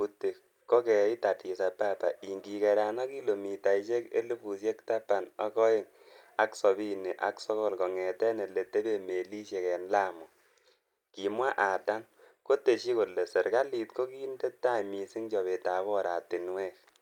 Djibouti ko keit Addis Ababa ingigeran ak kilomitaisiek elfusiek taban ak o'eng ak sabini ak sogol kongeten ele teben melisiek en Lamu,"Kimwa Adan, kotesyi kole serkalit ko kinde tai missing chobetab oratinwek.